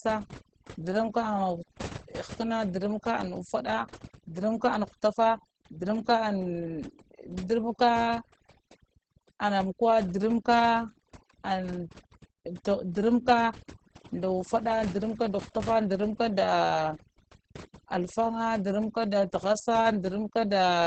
hessa, drammka an ghakkana, drammka an uffada, drammka an ghuttafa, drammka an ammkuwa, drammka an and drammka amkuwa, drammka an drammka an uffada, drammka nda ghuttafa, darammka nda alfanga, darammka nda tahassa, darammka nda